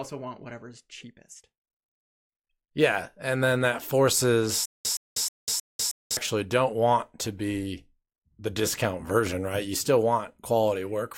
also want whatever's cheapest. Yeah, and then that forces actually don't want to be the discount version, right? You still want quality work